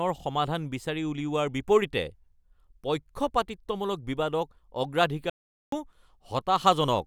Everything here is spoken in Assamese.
সমাধান বিচাৰি উলিওৱাৰ বিপৰীতে পক্ষপাতিত্বমূলক বিবাদক অগ্ৰাধিকাৰ হতাশাজনক।